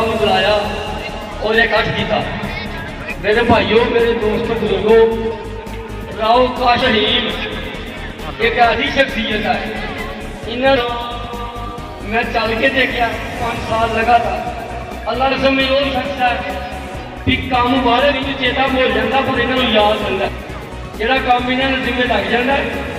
ने बुलाया और यह किया मेरे भाइयों मेरे दोस्तों बुजुर्गों राव काशिम रहीम एक ऐसी शख्सियत है इन्होंने मैं चल के देखा पांच साल लगा था अल्लाह कसम में यही सकता है कि काम बारे बंदी को चेता भुल जाता पर इन्होंने याद रहा जोड़ा काम इन्होंने जिम्मे लग जाता है